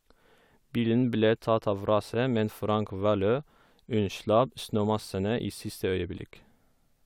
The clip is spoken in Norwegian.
Bilen ble tatt av raset, men Frank Valø unnslapp snømassene i siste øyeblikk.